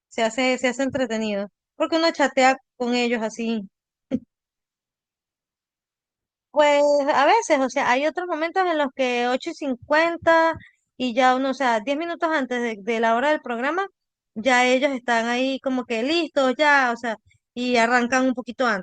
se hace, se hace entretenido. Porque uno chatea con ellos así Pues a veces, o sea, hay otros momentos en los que ocho y cincuenta y ya uno, o sea, 10 minutos antes de, de la hora del programa, ya ellos están ahí como que listos ya, o sea, y arrancan un poquito antes.